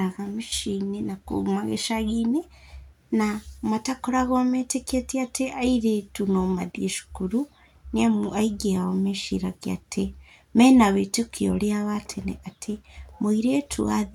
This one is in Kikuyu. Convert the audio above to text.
mĩciĩ-inĩ nakũu magĩcagi-inĩ, na matakoragwo meetĩkĩtie atĩ airĩtu no mathiĩ cukuru nĩ amu aingĩ ao meciragia atĩ, mena wĩtĩkio ũrĩa wa tene atĩ, mũirĩtu athiĩ